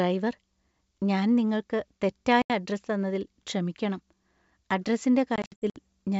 Driver! ഞാൻ നിങ്ങൾക്ക് തെറ്റായ അഡ്രസ്സ് തന്നതില്‍ ക്ഷമിക്കണം. അഡ്രസ്സിന്‍റെ കാര്യത്തില്‍ ഞാൻ